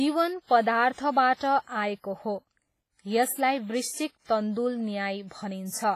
जीवन पदार्थबाट आएको हो, यसलाई वृश्चिक तन्दुल न्याय भनिन्छ।